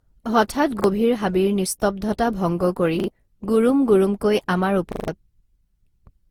হঠাৎ গভীৰ হাবিৰ নিস্তব্ধতা ভংগ কৰি গুৰুম গুৰুম কৈ আমাৰ ওপৰত